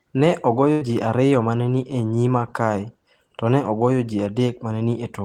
“Ne ogoyo ji ariyo ma ne ni e nyima kae to ne ogoyo ji adek ma ne ni e